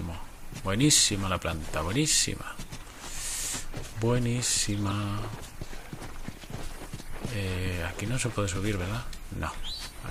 Buenísima la planta, buenísima. Buenísima. Eh, aquí no se puede subir, ¿verdad? No,